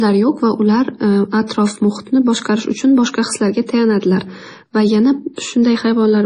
ko'zlar yo'q va ular atrof muhitni boshqarish uchun boshqa hislarga tayanadilar. Va yana shunday hayvonlar